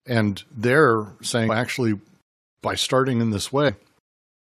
and they're saying actually by starting in this way